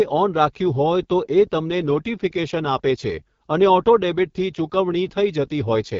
on રાખ્યું હોય છે તો એ તમને નોટિફિકેશન આપે છે અને ઑટો ડેબિટ એ ચુકવણી થઈ જતી હોય છે